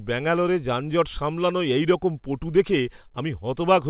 ব্যাঙ্গালোরে যানজট সামলানোয় এইরকম পটু দেখে আমি হতবাক